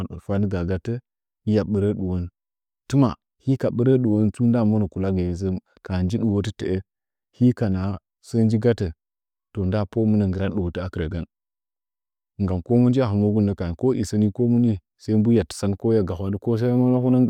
tangaa gatə hiya ɓirəəduwon tɨma’a hiya ɓɨrəə dɨwon tsu nda monə kʊagɨye sən ka nji dɨwotə təə, mika kanaha səə nji gatə, nda polo nggɨrad dəwotəa kɨrəgən nggam ko mujia hɨmwagu nəkam ko tsə ni ko mumu ni sai mbu hiya tisan ko ya gahwadɨ, ko hunəma huna